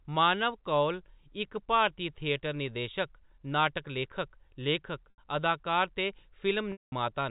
मानव कौल इक भारती थिएटर निर्देशक, नाटक लेखक, लेखक, अदाकार ते फिल्म निर्माता